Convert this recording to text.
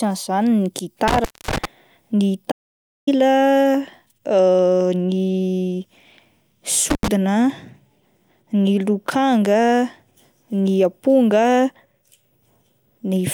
isan'izany ny gitara ny taralila, ny sodina, ny lokanga ,ny amponga ,ny